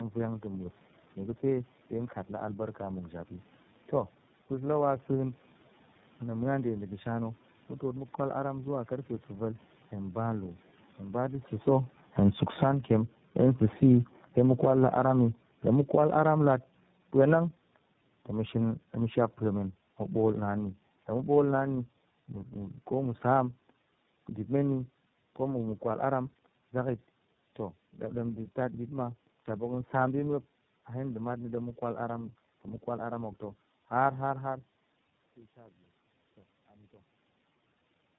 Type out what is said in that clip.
vwan ta̱ muop nie ga̱pe ɗe kat la abarka muk jap pi. To pa̱a̱s la wa sa̱a̱n muan ɗe nɗa̱ ga̱sha na̱ mu twot mu kwal aram zuwa karfe pa̱vel, hen ba lu hen ba ɗe sa̱sa̱ hen suk san tiem ɗe sa̱sa̱ yi ɗe mu kwal la aram la yi mu kwal la aram lat puanang, tong mu shin tong mu shap pua men mu ɓol naan ni la mu ɓol naan ni ko mu saam dip men ni ko mu kwal aram zak yit, to tat bit ma jap hok tong saam bi muop a hen nɗe matna̱ ɗem mu kwal aram to mu kwal hok to har har har se sha biyu, to anita̱